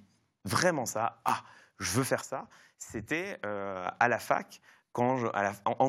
vraiment ça, ah, je veux faire ça, c'était euh, à la fac. Quand en,